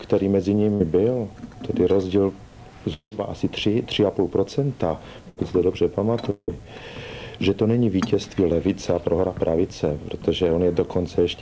který mezi nimi byl, tedy rozdíl zhruba asi 3, 3,5%, pokud to dobře pamatuji, že to není vítězství levice a prohra pravice, protože on je dokonce ještě,